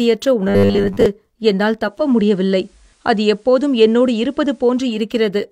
அமைதியற்ற உணர்விலிருந்து என்னால் தப்ப முடியவில்லை. அது எப்போதும் என்னோடு இருப்பதுபோன்று இருக்கிறது.